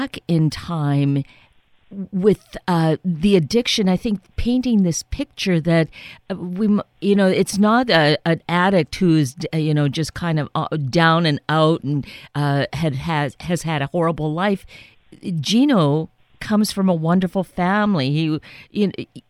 in time with uh, the addiction, I think painting this picture that uh, we, you know, it's not a, an addict who's, uh, you know, just kind of uh, down and out and uh, had has has had a horrible life. Gino comes from a wonderful family. He, you,